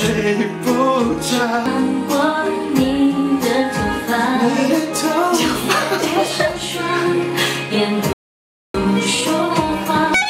睡不着。吹长过你的头发。